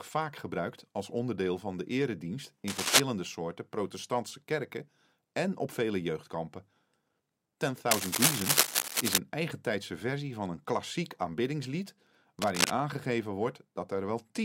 vaak gebruikt als onderdeel van de eredienst in verschillende soorten protestantse kerken en op vele jeugdkampen. 10.000 Reasons is een eigentijdse versie van een klassiek aanbiddingslied waarin aangegeven wordt dat er wel